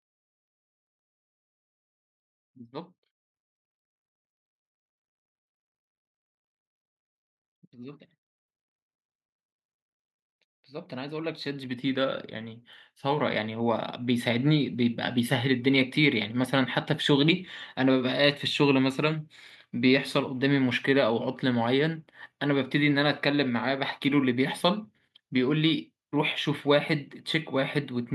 بالظبط بالظبط بالظبط انا عايز اقول لك شات جي بي تي ده يعني ثوره يعني هو بيساعدني بيبقى بيسهل الدنيا كتير يعني مثلا حتى في شغلي انا ببقى قاعد في الشغل مثلا بيحصل قدامي مشكله او عطل معين انا ببتدي ان انا اتكلم معاه بحكي له اللي بيحصل بيقول لي روح شوف واحد تشيك واحد واتنين